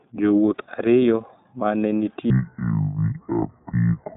Jowuoth ariyo ma ne nitie e wi apiko